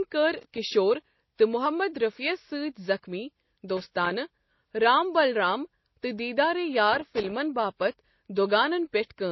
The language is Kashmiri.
کٔر کِشور تہٕ محمد رفیٖعس سۭتۍ زخمی، دوستانہ، رام بلرام تہٕ دیٖدارے یار فِلمن باپت دُ گانن پیٹھ کٲم۔